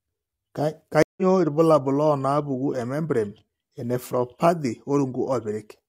Kainyio irbulabul onaapuku emembrane nephropathy orungu opirik?